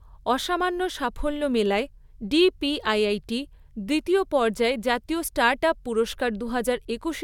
আসামান্য সাফল্য মেলায় ডিপিআইআইটি দ্বিতীয় পর্যায়ে জাতীয় স্টার্টআপ পুরস্কার দুহাজার একুশের